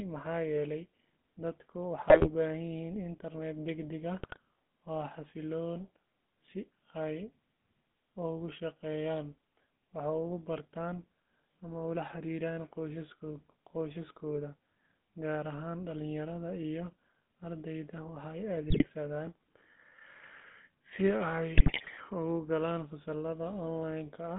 maxaa yeelay dadku waxay u baahan yihiin internet degdeg ah oo xasiloon si ay ugu shaqeeyaan, wax ugu bartaan ama ula xiriiraan qoysaskooda. Gaar ahaan dhalinyarada iyo ardayda waxay adeegsadaan si ay ugu galaan fasallada online-ka ah